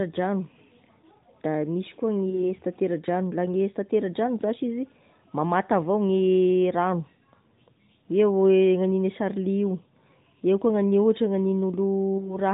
tateradragno, da misy koa gne sy tateradragno, la gne sy tateradragno zash izy, mamata avo gne rano, eo e gn'anigne sarly io, eo koa gnany gn'anignen'olo raha